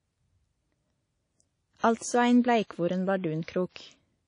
Altså ein bleikvoren bardunkrok.